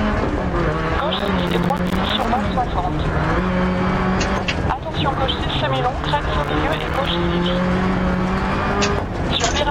Gauche 6 et droite 6 sur base 60. Attention, gauche 6. C'est long, crête au milieu et gauche 6. Sur l'élan